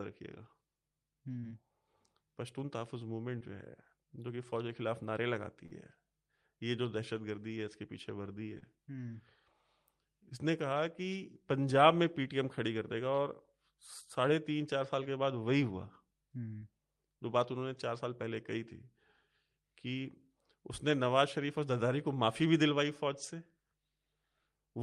रखिएगा हम्म। पश्तून तहफ़ मूवमेंट जो है जो कि फ़ौज के ख़िलाफ़ नारे लगाती है ये जो दहशत गर्दी है इसके पीछे वर्दी है हम्म। इसने कहा कि पंजाब में पीटीएम खड़ी कर देगा और साढ़े तीन चार साल के बाद वही हुआ हम्म। जो बात उन्होंने चार साल पहले कही थी कि उसने नवाज शरीफ और जदारी को माफ़ी भी दिलवाई फौज से